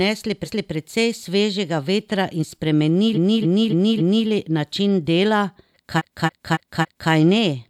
vnesli precej svežega vetra in spremenili način dela, kajne?